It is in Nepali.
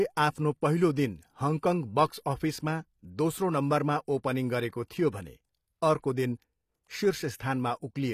आफ्नो पहिलो दिन हङकङ बक्स अफिसमा दोस्रो नम्बरमा ओपनिङ गरेको थियो भने अर्को दिन शीर्ष स्थानमा उक्लिएको